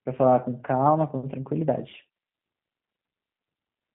para falar com calma, com tranquilidade.